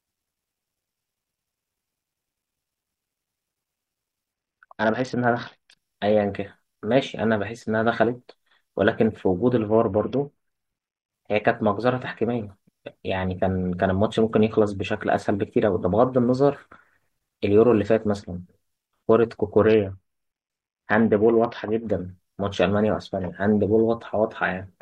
انا بحس انها دخلت ايا كان ماشي انا بحس انها دخلت ولكن في وجود الفار برضو هي كانت مجزرة تحكيمية يعني كان كان الماتش ممكن يخلص بشكل اسهل بكتير أوي ده بغض النظر اليورو اللي فات مثلا كرة كوكوريا هاند بول واضحة جدا ماتش المانيا واسبانيا هاند بول واضحة واضحة يعني